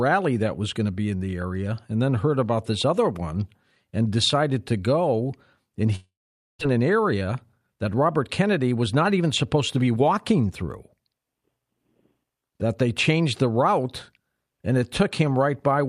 rally that was going to be in the area, and then heard about this other one and decided to go. And in an area that Robert Kennedy was not even supposed to be walking through. That they changed the route and it took him right by